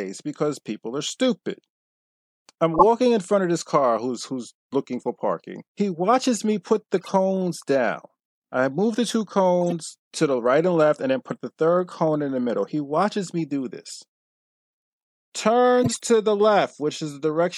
case because people are stupid. I'm walking in front of this car who's who's looking for parking. He watches me put the cones down. I move the two cones to the right and left and then put the third cone in the middle. He watches me do this. Turns to the left, which is the direction